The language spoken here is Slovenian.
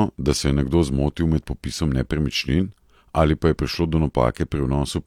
da se je nekdo zmotil med popisom nepremičnin, ali pa je prišlo do napake pri vnosu